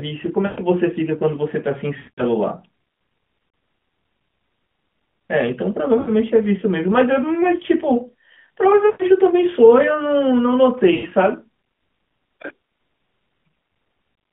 vício, como você fica quando você tá sem seu celular? É, então provavelmente é vício mesmo. Mas, é, mas tipo, provavelmente eu também sou e eu não, não notei, sabe?